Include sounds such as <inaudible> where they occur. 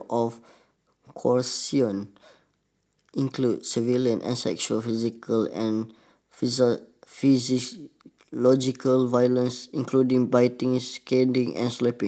of coercion include surveillance and sexual physical and <unintelligible> violence including biting scalding and slapping